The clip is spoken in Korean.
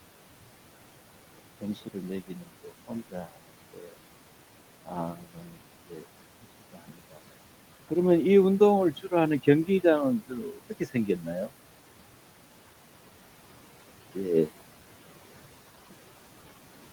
점수를 매기는데 혼자 하는데 아, 예, 점수가 아니다. 그러면 이 운동을 주로 하는 경기장은 주로 어떻게 생겼나요? 예.